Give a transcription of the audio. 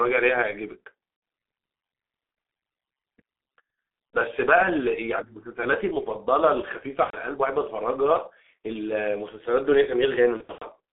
عليها هيعجبك بس بقى ال- يعني مسلسلاتي المفضله الخفيفه القلب واحب اتفرجها المسلسلات دنيا سمير غانم طبعا